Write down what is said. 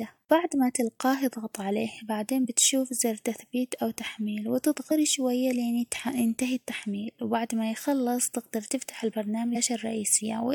،بعد ما تلقاه اضغط عليه بعدين بتشوف زر تثبيت، أو تحميل وتضغط شويه لين -يتح- ينتهي التحميل وبعد ما يخلص تقدر تفتح البرنامج الشاشة الرئيسية ،